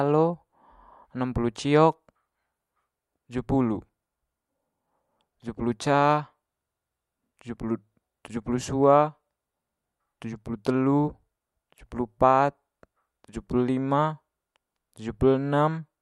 alo enempulu ciok tujupulu. tujupulu ca tujupulu tujupulu sua tujupulu telu tujupulu pat tujupulu lima tujupulu enem